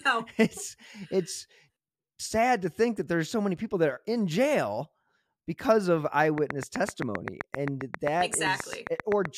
know it's it's sad to think that there's so many people that are in jail because of eyewitness testimony and that exactly is, or just